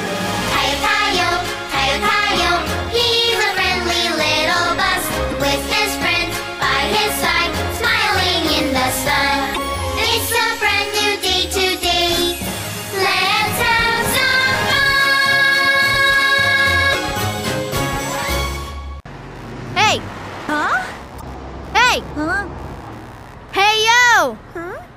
Hey! Huh? Hey, yo! Huh?